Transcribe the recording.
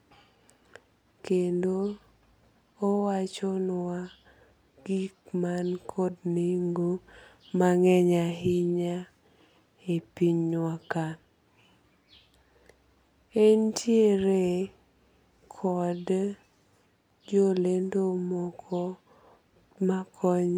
Kendo owacho nwa gik man kod nengo mang'eny ahinya e piny wa ka. Entiere kod jolendo moko makonye